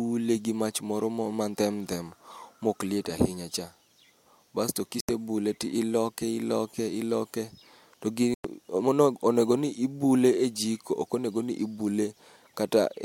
gi mach moro ma ndhemndhem maok liet ahinya cha. Bas to kisebule to iloke iloke iloke, to onego ni ibule ejiko ok onego ni ibule kata